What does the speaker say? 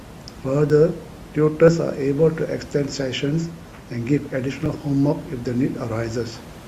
further tutors are able to extend sessions and give additional homework if the need arises